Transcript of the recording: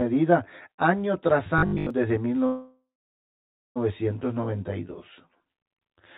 medida año tras año desde 1992.